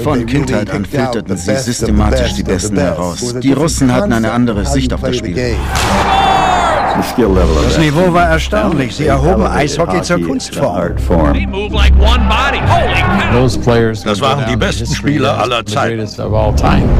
Von Kindheit an filterten sie systematisch die Besten heraus. Die Russen hatten eine andere Sicht auf das Spiel. Das Niveau war erstaunlich. Sie erhoben Eishockey zur Kunstform. Das waren die besten Spieler aller Zeiten.